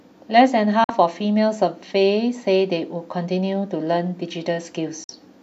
less than half of females surveyed say they would continue to learn digital skills